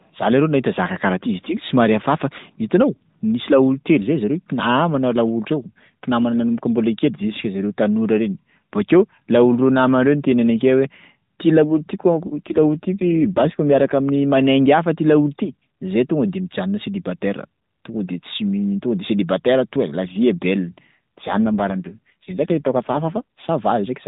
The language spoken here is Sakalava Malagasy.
Za leroa nahita zaka karaha ty izy ty somary hafahafa. Hitanao nisy laolo telo zay zareo mpinamana laolo reo mpinamana nanomboka mbola kely juska zareo tanora reny, bôkeo laolo reo nama reo niteny anakay hoe ty laolo tiky ank- ty laolo tiky basy fa miaraka amin'ny manaingy hafa ty laolo ty, zahay tonga de mijanona célibataire tonga de tsy mi- tonga de célibataire to e la vie est belle zany nambarandreo, zay ndraiky hitako hafahafa fa ça va ndraiky